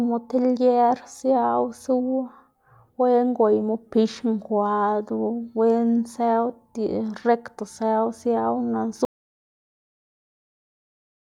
ti lger siawu suwu, wen gweymu pix nkwadu, wen sëwu dile recto sëwu siawu na